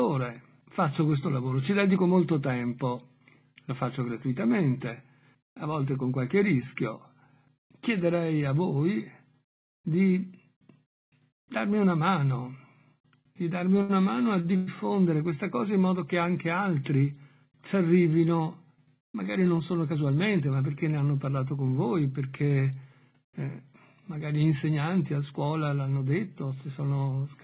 spessore. Faccio questo lavoro, ci dedico molto tempo, lo faccio gratuitamente, a volte con qualche rischio. Chiederei a voi di darmi una mano, di darmi una mano a diffondere questa cosa in modo che anche altri ci arrivino, magari non solo casualmente, ma perché ne hanno parlato con voi, perché eh, magari gli insegnanti a scuola l'hanno detto, si sono